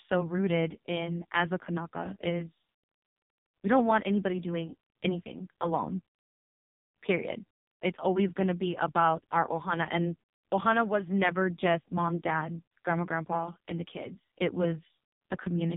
so rooted in as a Kanaka is we don't want anybody doing anything alone. Period. It's always going to be about our ohana and ohana was never just mom, dad, grandma, grandpa and the kids. It was the community.